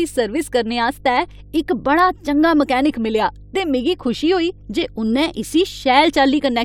दी सर्विस करने आस्तै इक बड़ा चंगा मकैनिक मिलेआ ते मिगी खुशी होई जे उ'न्नै इस्सी शैल चाल्ली कन्नै